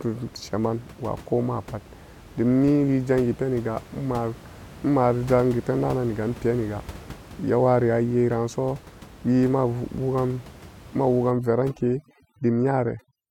sheman wakoma pat dimniwii jangi pemi ga enna emari jangipen da'an nani ga epeniya yeware ayeranso wiima wugan keranke dim nyare